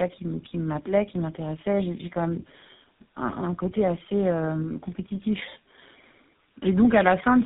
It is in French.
qui, qui m'appelait, qui m'intéressait. J'ai, quand même un côté assez compétitif et donc à la fin de